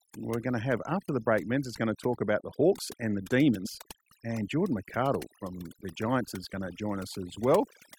we're going to have, after the break, Menz is going to talk about the Hawks and the Demons. And Jordan McArdle from the Giants is going to join us as well.